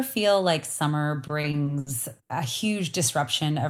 feel like summer brings a huge disruption of